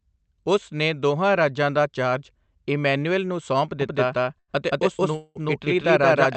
ਉਸ ਨੇ ਦੋਹਾਂ ਰਾਜਾਂ ਦਾ ਚਾਰਜ ਇਮੈਂਨੁਏਲ ਨੂੰ ਸੌਂਪ ਦਿੱਤਾ ਅਤੇ ਉਸ ਨੂੰ ਇਟਲੀ ਦਾ ਰਾਜਾ ਐਲਾਨ ਦਿੱਤਾ।